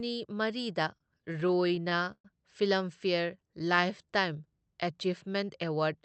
ꯑꯅꯤ ꯃꯔꯤꯗ ꯔꯣꯏꯅ ꯐꯤꯜꯂꯝꯐꯦꯌꯔ ꯂꯥꯏꯐꯇꯥꯏꯝ ꯑꯦꯆꯤꯚꯃꯦꯟ꯭ꯇ ꯑꯦꯋꯥꯔ꯭ꯗ